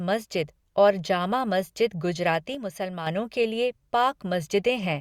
मस्जिद और जामा मस्जिद गुजराती मुसलमानों के लिए पाक मस्जिदें हैं।